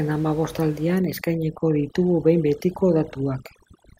hamabostaldian eskainiko ditugu behin betiko datuak.